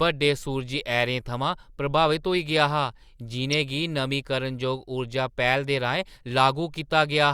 बड्डे सूरजी ऐरें थमां प्रभावत होई गेआ हा जिʼनें गी नमींकरणजोग ऊर्जा पैह्‌ल दे राहें लागू कीता गेआ